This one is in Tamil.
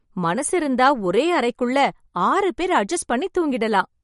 மனசு இருந்தா, ஒரே அறைக்குள்ள ஆறு பேர் அட்ஜஸ்ட் பண்ணி தூங்கிடலாம்.